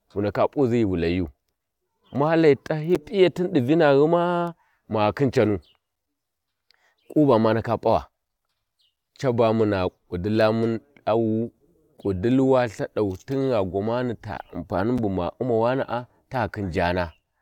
p’uzi ghi wa layiyu ma lai tahi yau p’iyatin di vinaghu na hi khin canu kuba ma ndaka p’awa caba muna dau kudili wa ithadau tigha gwamani kudili wa ithadau tingha ta ampanin buma uma wana'a ta ghikin jana